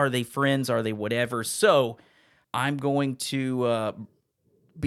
Are they friends? Are they whatever? So I'm going to uh, be